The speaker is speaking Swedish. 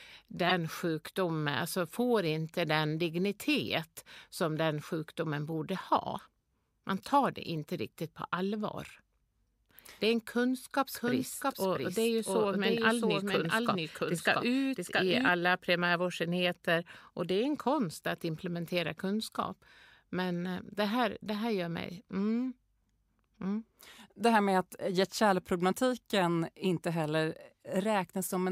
den sjukdomen, alltså får inte den dignitet som den sjukdomen borde ha. Man tar det inte riktigt på allvar. Det är en kunskapsbrist och det är ju så med all ny kunskap. Det ska ut i alla primärvårdsenheter och det är en konst att implementera kunskap. Men eh, det här, det här gör mig... Mm, Mm. Det här med att hjärtkärlproblematiken inte heller räknas som